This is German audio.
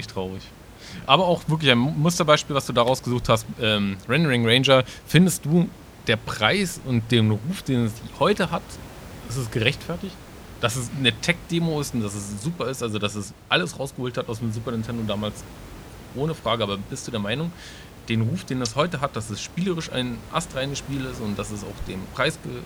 traurig. Aber auch wirklich ein Musterbeispiel, was du da rausgesucht hast, ähm, Rendering Ranger, findest du der Preis und den Ruf, den es heute hat, ist es gerechtfertigt? Dass es eine Tech-Demo ist und dass es super ist, also dass es alles rausgeholt hat aus dem Super Nintendo damals, ohne Frage, aber bist du der Meinung, den Ruf, den es heute hat, dass es spielerisch ein astreines Spiel ist und dass es auch dem Preis